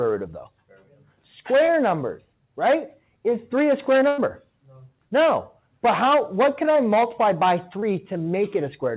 root of, though? Square, square numbers, right? Is 3 a square number? No. No. But how, what can I multiply by 3 to make it a square